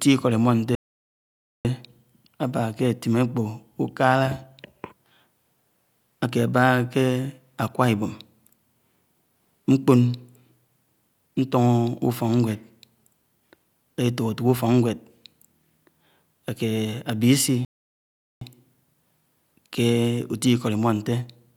utu ikot imónté, aba ké étim ekpọ úkálá áke abaha ke Akwa ibọm ṇkpọn ntúhọ úfọkṇwed etók etok ufoknwed ake ábisi ké útú ikọt imoṇte